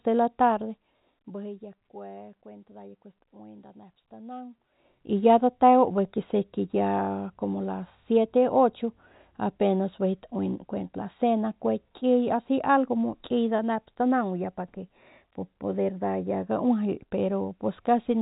dela tarde bijiy ya kue kuent ya kue staui nep stanaug y ya dateu bijiy quese que ya como las siete ocho apenas bijiy tauinan kuent la cena kue kiy asi algo kiy mu u nda nep stanaung pake para poder nda nauijil pero pus kasi